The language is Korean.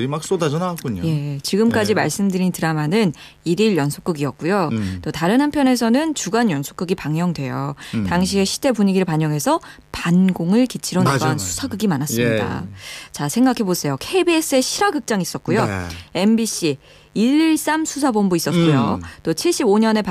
막 쏟아져 나왔군요. 예, 지금까지 네. 말씀드린 드라마는 1일 연속극이었고요. 음. 또 다른 한편에서는 주간 연속극이 방영돼요. 음. 당시의 시대 분위기를 반영해서 반 완공을 기치로 나간 수사극이 많았습니다. 예. 자 생각해 보세요. KBS의 실화극장 있었고요. 네. MBC 113 수사본부 있었고요. 음. 또 75년에